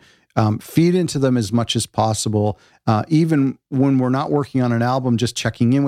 um, feed into them as much as possible. Uh, even when we're not working on an album, just checking in